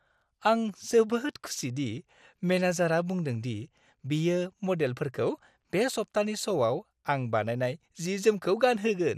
आं जोबोद खुसि दि मेनेजारआ बुंदों दि बियो मडेलफोरखौ बे सप्तानि श'आव आं बानायनाय जि-जोमखौ गानगोहोन।